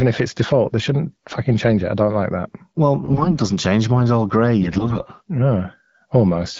if it's default. They shouldn't fucking change it. I don't like that. Well, mine doesn't change. Mine's all grey. You'd love it. Yeah, almost.